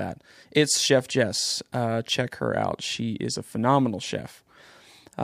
that. It's Chef Jess. Uh, check her out. She is a phenomenal chef.